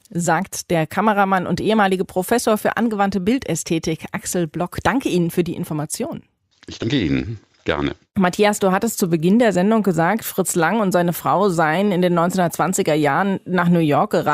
Sagt der Kameramann und ehemalige Professor für angewandte Bildästhetik Axel Block. Danke Ihnen für die Information. Ich danke Ihnen gerne. Matthias, du hattest zu Beginn der Sendung gesagt, Fritz Lang und seine Frau seien in den 1920er Jahren nach New York